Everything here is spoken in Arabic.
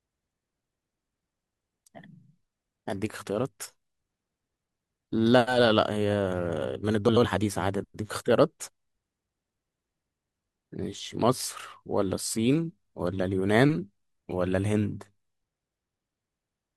أديك اختيارات لا لا لا هي من الدول الحديثة عادي أديك اختيارات ماشي مصر ولا الصين ولا اليونان ولا الهند